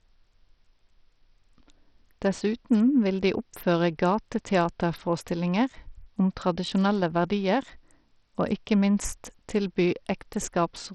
Dessuten vil de oppføre gateteaterforestillinger om tradisjonelle verdier , og ikke minst tilby ekteskapsrådgivning.